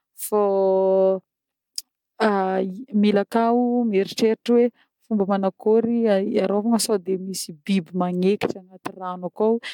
fô mila koa mieritreritry hoe fômba manakory hiarovagna sô misy de misy biby magnetriky agnaty rano akô